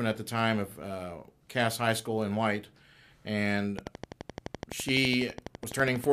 at the time of uh, Cass High School in White, and she was turning